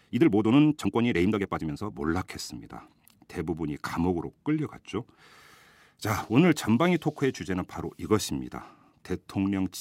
이들 모두는 정권이 레임덕에 빠지면서 몰락했습니다. 대부분이 감옥으로 끌려갔죠. 자, 오늘 전방위 토크의 주제는 바로 이것입니다. 대통령